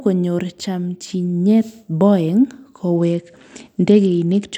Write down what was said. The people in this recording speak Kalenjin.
konyor chamchinyet Boeng Koweek ndegeinik